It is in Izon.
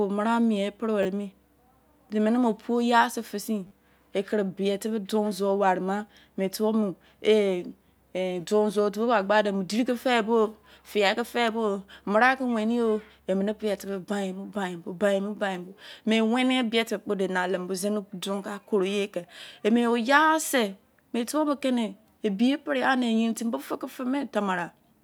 mira mie pere were emi, emene me opu oya se fein ekere bietebe don zuwou ware ma, me tubor mu eh eh, ddon zuwou otubo ba gbade diri ke fe bo gho, fia ke fe bogho, mera ke wenegho, emene bietebe baimu ban bo baimu ban bo baimu ban bo. me wene bie tebe kpo bo zene don ka bo kore yekpo. me oya se, me tubor me keni ebiperegha ne bo feke feke me tamarau